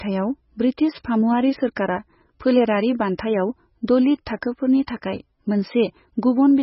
माइथायाव, ब्रिटिश फामुवारि सोरखारा फोलेरारि बान्थायाव दलित थाखोफोरनि थाखाय मोनसे गुबुन